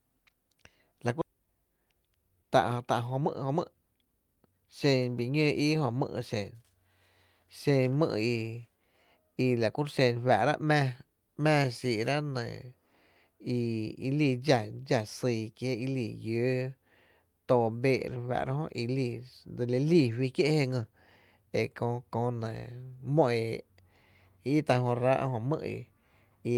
La kuro’ tá jö mý’ jö mý’, xen bii ñóó ii jö mý’ xen, la kuro’ i xíí’rá’ ‘mⱥⱥ, mⱥⱥ xin nɇɇ i lii nɇɇs ýý kiéé’ li llóó too béé’ re fá’ra jöi lii dseli lii fí kié’ je ngý e kö kö mó e éé’ i i tá’ jö ráá’ jö mý’ i i